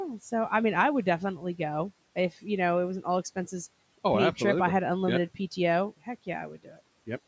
yeah, so I mean, I would definitely go if you know it was an all expenses oh, paid trip. I had unlimited yep. PTO. Heck yeah, I would do it. Yep,